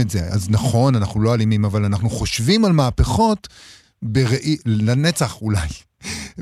את זה. אז נכון, אנחנו לא אלימים, אבל אנחנו חושבים על מהפכות בראי, לנצח אולי,